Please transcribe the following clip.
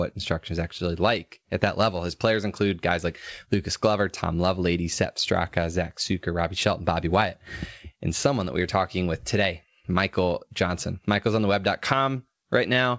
what instruction is actually like at that level. His players include guys like Lucas Glover, Tom Lovelady, Sepp Straka, Zack Sucher, Robbie Shelton, Bobby Wyatt, and someone that we were talking with today. Michael Johnson. Michael's on the web.com right now.